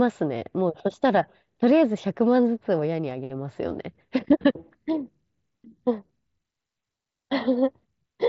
ますね。もうそしたら、とりあえず100万ずつ親にあげますよね。